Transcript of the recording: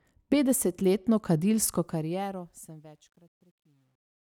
Petdesetletno kadilsko kariero sem večkrat prekinil.